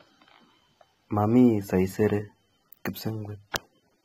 Mami saisere kipsengwet